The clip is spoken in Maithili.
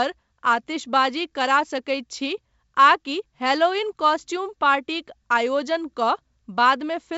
पर आतिशबाजी करा सकैत छी आकि हैलोवीन कॉस्ट्यूम पार्टीक आयोजन कऽ बादमे